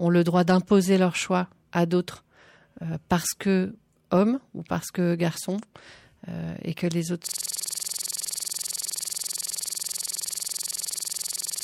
ont le droit d'imposer leur choix à d'autres euh, parce que homme ou parce que garçon euh, et que les autres